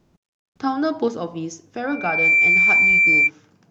Towner Post Office Farrer Garden and Hartley Grove